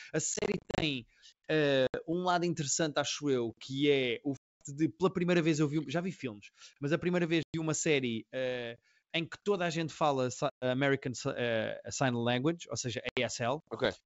A série tem Uh, um lado interessante, acho eu, que é o facto de, pela primeira vez eu vi, já vi filmes, mas a primeira vez uma série uh, em que toda a gente fala eh, American Sign Language, ou seja, ASL. Okay.